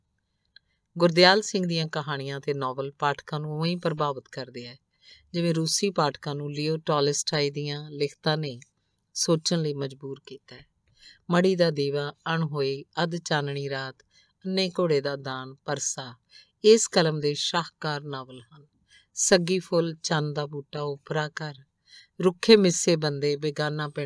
ਗੁਰਦਿਆਲ ਸਿੰਘ ਦੀਆਂ ਕਹਾਣੀਆਂ ਤੇ ਨਾਵਲ ਪਾਠਕਾਂ ਨੂੰ ਉਵੇਂ ਹੀ ਪ੍ਰਭਾਵਿਤ ਕਰਦੇ ਆ ਜਿਵੇਂ ਰੂਸੀ ਪਾਠਕਾਂ ਨੂੰ ਲਿਓ ਟੋਲਸਟਾਈ ਦੀਆਂ ਲਿਖਤਾਂ ਨੇ ਸੋਚਣ ਲਈ ਮਜਬੂਰ ਕੀਤਾ ਹੈ ਮੜੀ ਦਾ ਦੀਵਾ ਅਣ ਹੋਈ ਅਧ ਚਾਨਣੀ ਰਾਤ ਅੰਨੇ ਘੋੜੇ ਦਾ ਦਾਨ ਪਰਸਾ ਇਸ ਕਲਮ ਦੇ ਸ਼ਾਹਕਾਰ ਨਾਵਲ ਹਨ ਸੱਗੀ ਫੁੱਲ ਚੰਦ ਦਾ ਬੂਟਾ ਉਪਰਾ ਕਰ ਰੁੱਖੇ ਮਿੱਸੇ ਬੰਦੇ ਬੇਗਾਨਾ